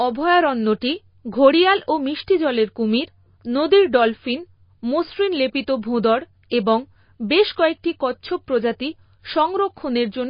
অভয়ারণ্যটি ঘড়িয়াল ও মিষ্টি জলের কুমির, নদীর ডলফিন, মসৃণ লেপিত ভোঁদড় এবং বেশ কয়েকটি কচ্ছপ প্রজাতি সংরক্ষণের জন্য